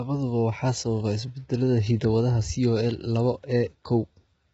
Labaduba waxa sababa isbeddellada hidda-wadaha COL lawo A koow.